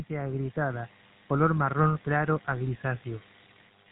agrietada, color marrón claro a grisáceo.